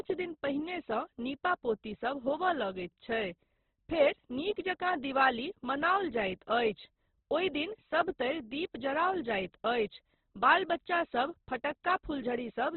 दिन पहिनेसँ नीपा पोती सब होबय लगैत छै, फेर नीक जकाँ दीपावली मनाओल जाइत अछि, ओहि दिन सभतरि दीप जराओल जाइत अछि, बाल बच्चासब फटक्का फुलझड़ी सब